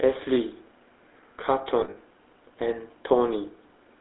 Esley Charlton and Tony